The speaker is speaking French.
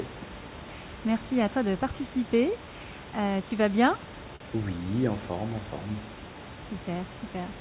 Merci à toi de participer. Euh, tu vas bien Oui, en forme, en forme. Super, super.